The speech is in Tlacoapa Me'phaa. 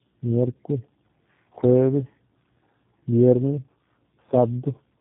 miérkuí, juébí, biérní, sádú,